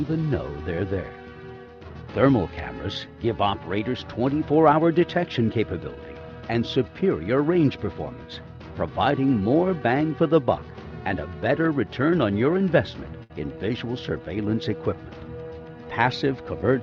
even know they're there. Thermal cameras give operators 24-hour detection capability and superior range performance, providing more bang for the buck and a better return on your investment in visual surveillance equipment. Passive covert